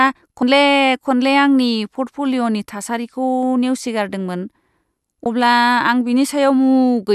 खनले खनले आंनि पर्टफ'लिय'नि थासारिखौ नेवसिगारदोंमोन, अब्ला आं बिनि सायाव मुगैनो